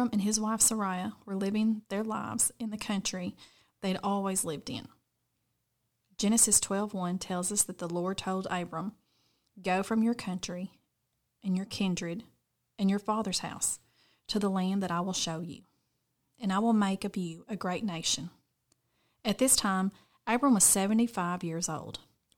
and his wife Sarai were living their lives in the country they'd always lived in. Genesis 12:1 tells us that the Lord told Abram, "Go from your country and your kindred and your father's house to the land that I will show you, and I will make of you a great nation." At this time, Abram was 75 years old.